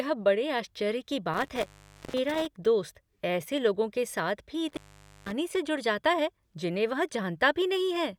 यह बड़े आश्चर्य की बात एक दोस्त ऐसे लोगों के साथ भी आसानी से जुड़ जाता है जिन्हें वह जानता भी नहीं है।